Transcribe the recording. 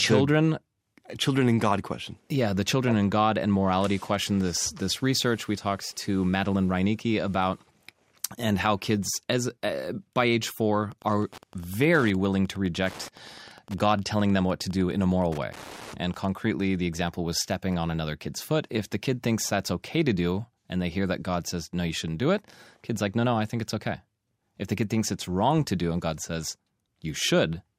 children. children and God question. Yeah, the children and God and morality question. This this research we talked to Madeline Reinecke about, and how kids as uh, by age four are very willing to reject God telling them what to do in a moral way. And concretely, the example was stepping on another kid's foot. If the kid thinks that's okay to do, and they hear that God says no, you shouldn't do it, kid's like, no, no, I think it's okay. If the kid thinks it's wrong to do and God says, you should,